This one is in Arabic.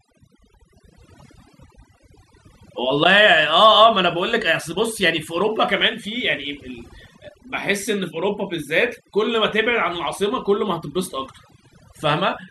والله اه اه ما انا بقول لك اصل بص يعني في اوروبا كمان في يعني ال... بحس ان في اوروبا بالذات كل ما تبعد عن العاصمه كل ما هتتبسط اكتر فاهمه